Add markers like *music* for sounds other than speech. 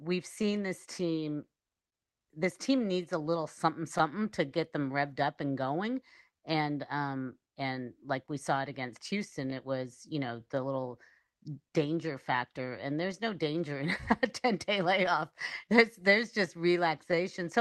we've seen this team this team needs a little something something to get them revved up and going and um and like we saw it against Houston it was you know the little danger factor and there's no danger in *laughs* a 10 day layoff there's there's just relaxation so